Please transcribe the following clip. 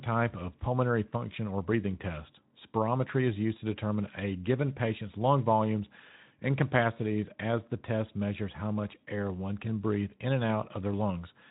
type of pulmonary function or breathing test. Spirometry is used to determine a given patient's lung volumes and capacities as the test measures how much air one can breathe in and out of their lungs.